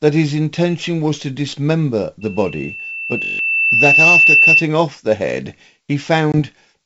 that his intention was to dismember the body, but that after cutting off the head, he found